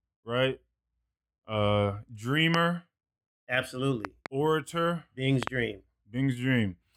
right? Uh, dreamer. Absolutely. Orator. Bing's Dream. Bing's Dream.